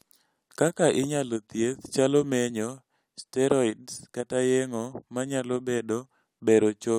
kwko inyalo thieth chalo menyo, steroids kata yeng'o manyalo bedo bero